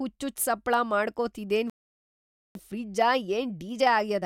ಹುಚ್ಚುಚ್ಚ್‌ ಸಪ್ಪಳಾ ಮಾಡ್ಕೋತ್‌ ಇದೇನ್ ಫ್ರಿಜ್ಜಾ ಏನ್‌ ಡಿ.ಜೆ. ಆಗ್ಯಾದಾ